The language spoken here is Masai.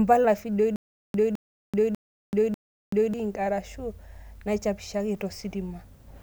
Impala, fidioidorropu elink arashu naichapishaki tositima.